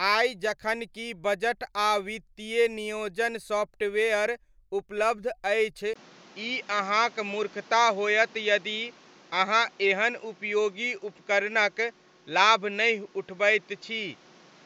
आइ जखन कि बजट आ वित्तीय नियोजन सॉफ्टवेयर उपलब्ध अछि ई अहाँक मूर्खता होयत यदि अहाँ एहन उपयोगी उपकरणक लाभ नहि उठबैत छी।